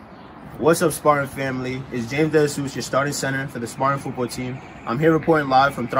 What's up, Spartan family? It's James De your starting center for the Spartan football team. I'm here reporting live from